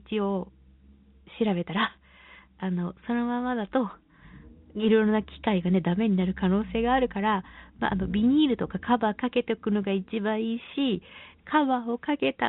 一応調べたら、あの、そのままだと、いろいろな機械がね、ダメになる可能性があるから、まあ、あの、ビニールとかカバーかけておくのが一番いいし、カバーをかけた